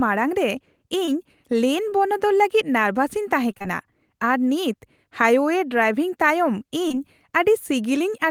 ᱢᱟᱲᱟᱝᱨᱮ, ᱤᱧ ᱞᱮᱱ ᱵᱚᱱᱚᱫᱚᱞ ᱞᱟᱹᱜᱤᱫ ᱱᱟᱨᱵᱷᱟᱥᱤᱧ ᱛᱟᱦᱮᱸ ᱠᱟᱱᱟ, ᱟᱨ ᱱᱤᱛ ᱦᱟᱭᱳᱭᱮ ᱰᱨᱟᱝᱵᱷᱤᱝ ᱛᱟᱭᱚᱢ ᱤᱧ ᱟᱹᱰᱤ ᱥᱤᱜᱤᱞᱤᱧ